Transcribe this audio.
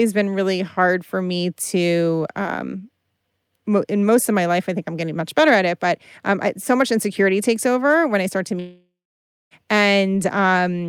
been really hard for me to. Um, in most of my life, I think I'm getting much better at it, but um, I, so much insecurity takes over when I start to meet and um,